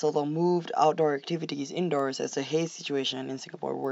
or moved outdoor activities indoors as the haze situation in Singapore